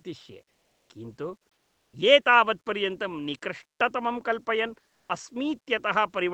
प्रयतिष्ये, किन्तु एतावत्पर्यन्तं निकृष्टतमं कल्पयन् अस्मीत्यतः